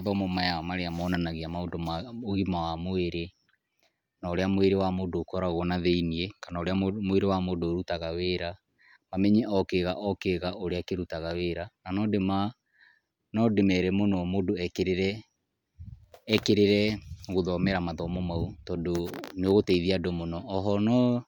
mathomo maya marĩa monanagia maũndũ ma ũgima wa mwĩrĩ, na ũrĩa mwĩrĩ wa mũndũ ũkoragwo nathĩiniĩ, kana ũrĩa mwĩrĩ wamũndũ ũrutaga wĩra. Mamenye o kĩga o kĩga ũrĩa kĩrutaga wĩra. Na nondĩmere mũno mũndũ ekĩrĩre ekĩrĩre gũthomera mathomo mau, tondũ nĩũgũteithia andũ mũno. Oho no